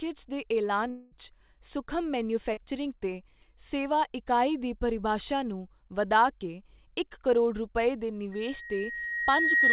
ਦੇ ਐਲਾਨ ਵਿੱਚ ਸੂਖਮ ਮੈਨੂਫ਼ੈਕਚਰਿੰਗ ਤੇ ਸੇਵਾ ਇਕਾਈ ਦੀ ਪਰਿਭਾਸ਼ਾ ਨੂੰ ਵਧਾ ਕੇ ਇੱਕ ਕਰੋੜ ਰੁਪਏ ਦੇ ਨਿਵੇਸ਼ ਤੇ ਪੰਜ ਕਰੋੜ